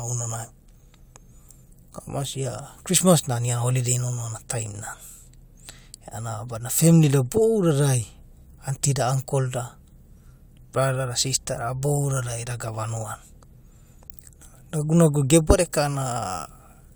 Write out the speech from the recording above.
ounanai, kamasa, christmas na a’ananai holiday nona. Badinana. femli da boudadai, aunty/uncle brother/sister bou dadai eda gana vanuana. Nagunaguda. geba da eka ananai,